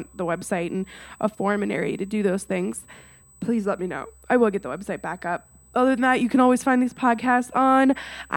want the website and a forum and area to do those things, please let me know. I will get the website back up. Other than that, you can always find these podcasts on